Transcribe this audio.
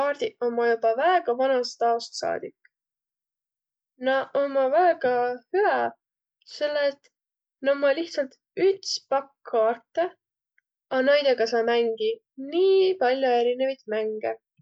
ommaq joba väga vanast aost saadik. Naaq ommaq väega hüäq, selle et na ommaq lihtsalt üts pakk kaartõ, a naidõga saa mängiq nii pall'o erinevit mänge.